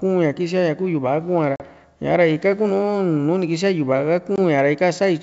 kuu´ña kisíaa ña ku yu´va kua´ra ña´ra ika kuu nùù ni kisíaa yu´va kuu´n ña ra ika saityinti